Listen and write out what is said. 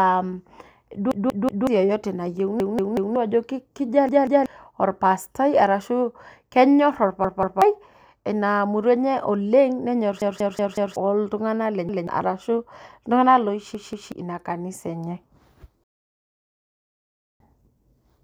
duo usaidizi yoyote nayieu. Na kitodolu ajo kijalie orpastai arashu kenyor orpastai ina murua enye oleng, nenyor si nkera oltung'anak lenyanak. Arashu iltung'anak loi shiriki ina kanisa enye.